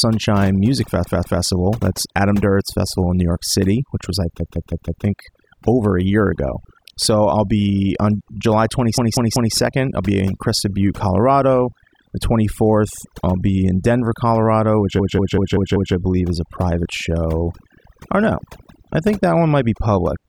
Sunshine Music Festival. That's Adam Duritz Festival in New York City, which was, I think, over a year ago. So I'll be on July 22nd, I'll be in Crested Butte, Colorado. The 24th, I'll be in Denver, Colorado, which I believe is a private show. Or no, I think that one might be public.